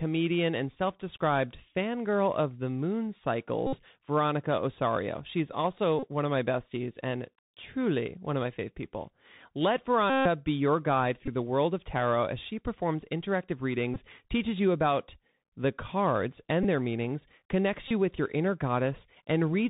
comedian and self described fangirl of the moon cycles, Veronica Osorio. She's also one of my besties and truly one of my fave people. Let Veronica be your guide through the world of tarot as she performs interactive readings, teaches you about the cards and their meanings, connects you with your inner goddess, and reads